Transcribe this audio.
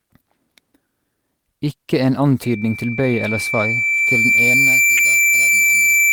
Ikke en antydning til bøy eller svai, til den ene sida eller den andre.